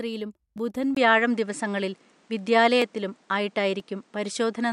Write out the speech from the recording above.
ബുധൻ വ്യാഴം ദിവസങ്ങളിൽ വിദ്യാലയത്തിലും ആയിട്ടായിരിക്കും പരിശോധന